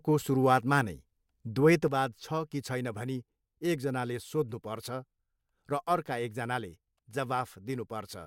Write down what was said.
सुरुवातमा नै द्वैतवाद छ कि छैन भनी एकजनाले सोध्नुपर्छ र अर्का एकजनाले जवाफ दिनुपर्छ।